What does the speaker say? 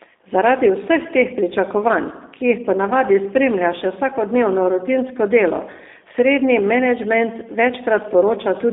Zaradi vseh teh pričakovanj, ki jih ponavadi spremlja še vsakodnevno rutinsko delo, srednji menedžment večkrat poroča